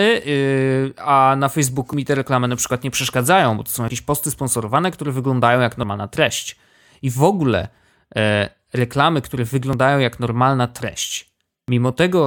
yy, a na Facebooku mi te reklamy na przykład nie przeszkadzają, bo to są jakieś posty sponsorowane, które wyglądają jak normalna treść. I w ogóle e, reklamy, które wyglądają jak normalna treść, mimo tego,